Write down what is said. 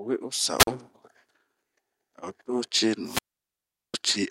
we o sa'o a bɛ to cii cii